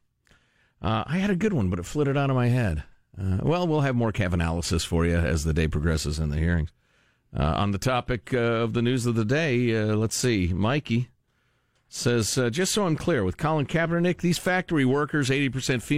Uh, I had a good one, but it flitted out of my head. Uh, well, we'll have more Cav analysis for you as the day progresses in the hearings. Uh, on the topic uh, of the news of the day, uh, let's see. Mikey says, uh, just so I'm clear, with Colin Kaepernick, these factory workers, 80%